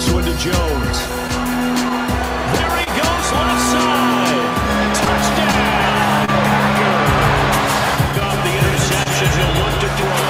one to Jones. There he goes, left side. Touchdown. Got the interception, he'll look to throw.